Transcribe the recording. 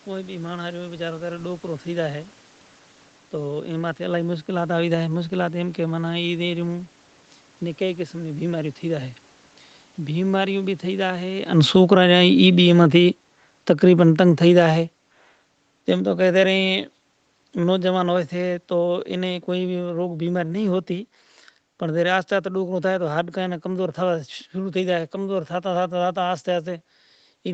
موٹاں مانڑاں نو موٹو ہاتھ ہتو زے ناں انوسار تھی ای بالکاں نیں آج دہاڑا ہوندہی انصاف ناں زڑیو تو ناں زڑیو تو اماں را گرنتھاں نے حساب تھیں لکھیل سے کہ جگت نی اندر ایوا پرکار مانڑاں سیں زے ناں انوسار تھی جیون کنڑ مہاں کتھن تھی گیو سے جیون آ وہنونہار انوسار مایا نی جگت نی ضروری سے چمکہ مایا سے تو ایئے نو کٹنب پریوار سکھی ہوسے اینو کٹنب پریوار سکھی